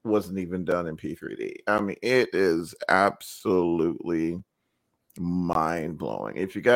wasn't even done in P3D. I mean, it is absolutely mind blowing. If you